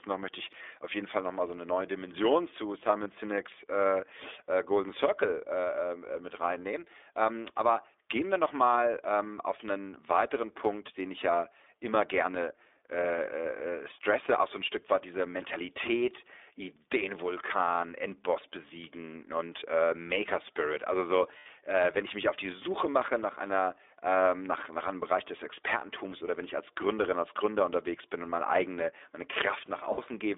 noch, möchte ich auf jeden Fall nochmal so eine neue Dimension zu Simon Sinek's äh, äh, Golden Circle äh, äh, mit reinnehmen. Ähm, aber gehen wir nochmal ähm, auf einen weiteren Punkt, den ich ja immer gerne äh, äh, äh, stresse, auch so ein Stück war diese Mentalität, Ideenvulkan, Endboss besiegen und äh, Maker Spirit. Also so, äh, wenn ich mich auf die Suche mache nach einer, ähm, nach, nach einem Bereich des Expertentums oder wenn ich als Gründerin, als Gründer unterwegs bin und meine eigene, meine Kraft nach außen gebe,